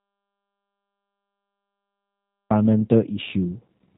environmental issue